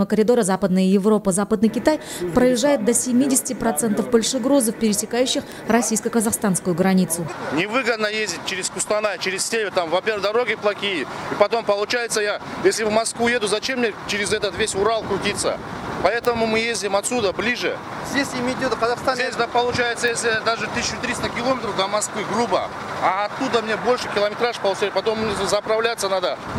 коридора Западная Европа, Западный Китай проезжает до 70% большегрузов, пересекающих российско-казахстанскую границу. Невыгодно ездить через Кустанай, через север, там, во-первых, дороги плохие, и потом получается я, если в Москву еду, зачем мне через этот весь Урал крутиться? Поэтому мы ездим отсюда, ближе. Здесь им идет Казахстан. Здесь, да, получается, если даже 1300 километров до Москвы, грубо, а оттуда мне больше километраж получается потом заправляться надо.